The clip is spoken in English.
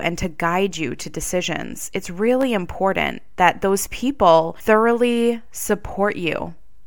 and to guide you to decisions, it's really important that those people thoroughly support you.